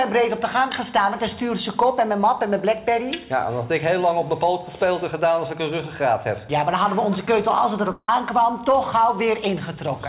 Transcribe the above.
en breed op de gang gestaan met een stuurse kop en mijn map en mijn blackberry. Ja, had ik heel lang op mijn poot gespeeld en gedaan alsof ik een ruggengraat heb. Ja, maar dan hadden we onze keutel als het erop aankwam toch gauw weer ingetrokken.